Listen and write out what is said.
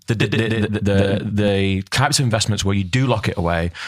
the, the, the, the, the types of investments where you do lock it away